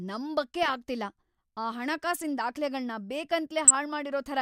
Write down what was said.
ನಂಬಕ್ಕೇ ಆಗ್ತಿಲ್ಲ! ಆ ಹಣಕಾಸಿನ್ ದಾಖ್ಲೆಗಳ್ನ ಬೇಕಂತ್ಲೇ ಹಾಳ್ಮಾಡಿರೋ ಥರ